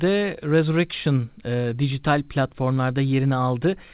Resurrection e, dijital platformlarda yerini aldı.